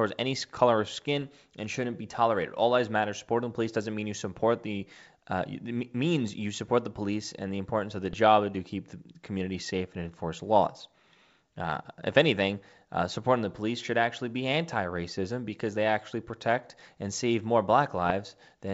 towards any color of skin and shouldn't be tolerated. All lives matter. Supporting police doesn't mean you support the uh, means you support the police and the importance of the job to keep the community safe and enforce laws." Uh, if anything, uh, supporting the police should actually be anti racism because they actually protect and save more black lives than